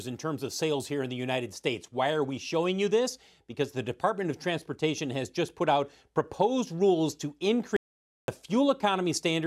in terms of sales here in the United States. Why are we showing you this? Because the Department of Transportation has just put out proposed rules to increase the fuel economy standards